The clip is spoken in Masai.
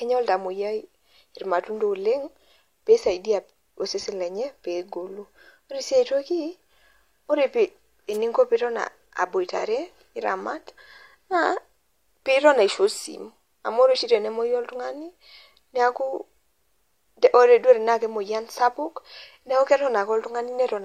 kenya oltamuoyiai irmatunda oleng' pee isaidia osesen lenye pee egolu, ore sii ai toki ore eninko teniton aboitare aramat naa piiton aisho osim amu ore oshi tenemuoyu oltung'ani neeku ore duo tenaa kemuoyian sapuk neeku keton ake oltung'ani neton